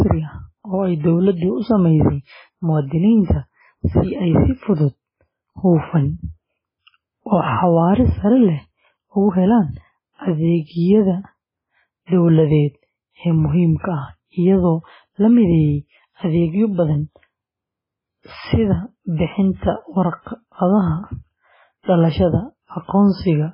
casri ah oo ay dowladdu u sameysay muwaadiniinta si ay si fudud, hufan, iyo xawaare sare leh ugu helaan adeegyada dowladeed ee muhiimka ah, iyadoo la mideeyey adeegyo badan sida bixinta warqadaha dhalashada, aqoonsiga,